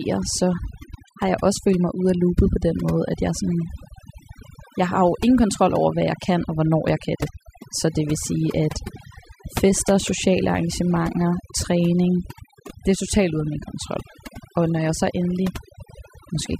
så har jeg også følt mig ude af loopet på den måde, at jeg sådan, jeg har jo ingen kontrol over, hvad jeg kan og hvornår jeg kan det. Så det vil sige, at fester, sociale arrangementer, træning, det er totalt ude af min kontrol. Og når jeg så endelig måske